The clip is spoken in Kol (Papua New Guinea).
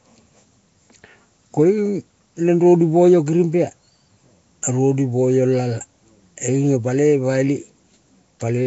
koiung neng roni poio kirimpea ronipo lala. Koing io paloi paili, paloi